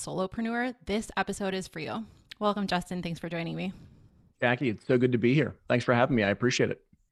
solopreneur, this episode is for you. Welcome, Justin. Thanks for joining me. Jackie, it's so good to be here. Thanks for having me. I appreciate it.